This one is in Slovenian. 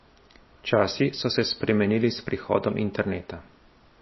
Časi so se spremenili s prihodom interneta.